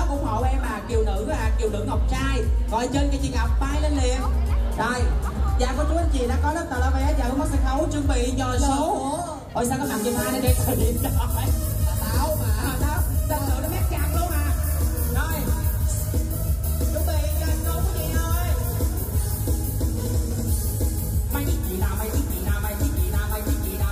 ủng hộ em à kiều nữ à kiều nữ ngọc trai ngồi trên cho chị ngọc bay lên liền rồi dạ cô chú anh chị đã có lớp tờ lớp chuẩn bị giò xấu, ôi sao có mặt như hai nó đây?